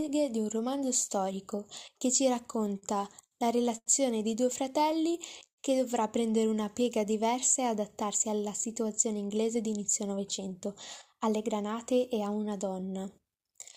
righe di un romanzo storico che ci racconta la relazione di due fratelli che dovrà prendere una piega diversa e adattarsi alla situazione inglese di inizio Novecento, alle granate e a una donna.